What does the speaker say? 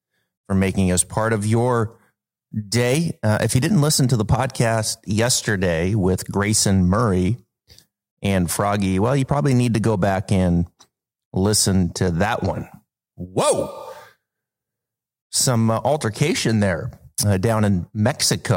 for making us part of your day. Uh, if you didn't listen to the podcast yesterday with Grayson Murray and Froggy, well, you probably need to go back and listen to that one. Whoa! Some uh, altercation there uh, down in Mexico